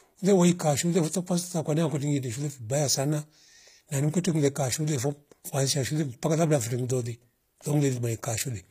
ule waika shule vuto kwa sakwana kanwa kutingiti shule vibaya sana nani mkwete kule kashule vo kwa anzisha shule mpaka labda firi mdoli lomli limaika shule